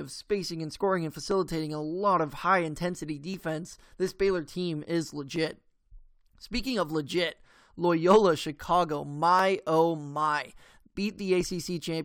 of spacing and scoring and facilitating a lot of high intensity defense. This Baylor team is legit. Speaking of legit, Loyola Chicago, my oh my, beat the ACC